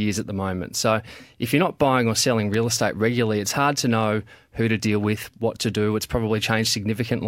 years at the moment. So if you're not buying or selling real estate regularly, it's hard to know who to deal with, what to do. It's probably changed significantly